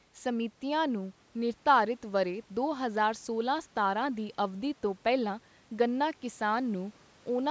ਸਮਿਤੀਆਂ ਨੂੰ ਨਿਰਧਾਰਿਤ ਵਰ੍ਹੇ ਦੋ ਹਜ਼ਾਰ ਸੋਲਾਂ-ਸਤਾਰਾਂ ਦੀ ਅਵਧੀ ਤੋਂ ਪਹਿਲਾਂ ਗੰਨਾ ਕਿਸਾਨਾਂ ਨੂੰ ਉਨ੍ਹਾਂ